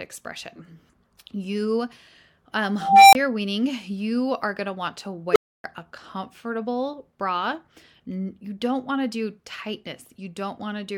expression. You um, you're weaning, you are going to want to wear a comfortable bra. You don't want to do tightness. You don't want to do